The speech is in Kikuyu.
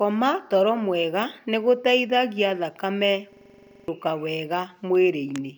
Gũkoma toro mwega nĩ gũteithagia thakame Gũthiũrũrũka wega mwĩrĩ -inĩ